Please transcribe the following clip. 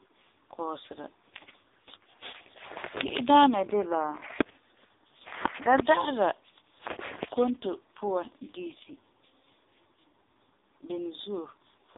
kɔɔsera. Ki'i daana de la, da da'ara konto puan diisi. Beni zuo, fu